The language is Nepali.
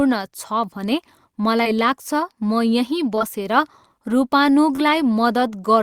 छ भने मलाई लाग्छ, म यहीँ बसेर रूपानुगलाई मद्दत